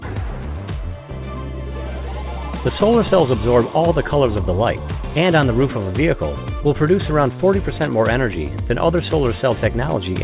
The solar cells absorb all the colors of the light, and on the roof of a vehicle will produce around 40% more energy than other solar cell technology